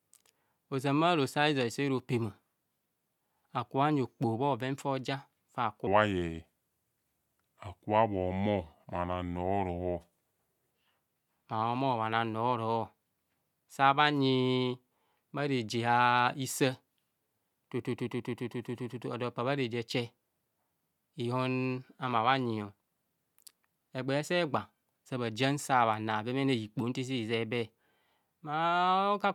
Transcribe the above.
Ozama rosoazio saa ropema, akubho anyi okpoho bhaoven fo ja fe hakubho aye, akubo bho humo bhanang rọrọọ, bhohumo bhanang rọrọ ọ, sa bhanyi bha reje isaa, tutututu odo pa bha reje eche, ihon amaa nyi, egbee se gba sa bha jieng bha na ikotho nto sii zep bee. Bha